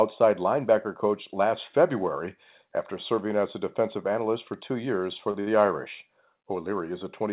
outside linebacker coach last February after serving as a defensive analyst for two years for the Irish. O'Leary is a